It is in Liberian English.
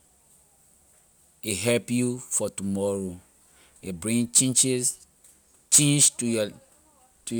a help you for tomorrow a bring changes change to your to